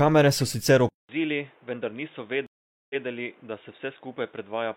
Kamere so sicer opazili, vendar niso vedeli, da se vse skupaj predvaja